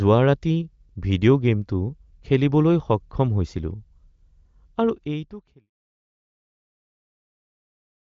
যোৱা ৰাতি ভিডিঅ' গে'মটো খেলিবলৈ সক্ষম হৈছিলো আৰু এইটো খেলি মোৰ ভিতৰখন কিবা